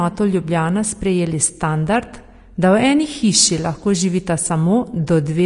enoto Ljubljana sprejeli standard, da v eni hiši lahko živita samo do dve